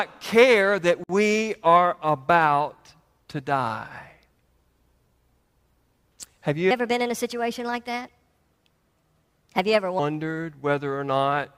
not care that we are about to die? Have you ever been in a situation like that? Have you ever wondered whether or not